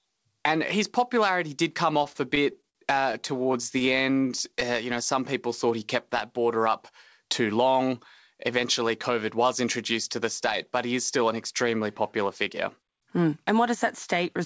And his popularity did come off a bit uh, towards the end. Uh, you know, some people thought he kept that border up too long. Eventually, COVID was introduced to the state, but he is still an extremely popular figure. Mm. And what has that state